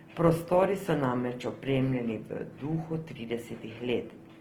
Prostori so namreč opremljeni v duhu tridesetih let.